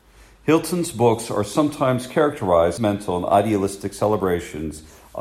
Hilton's books are sometimes characterised sentimental and idealistic celebrations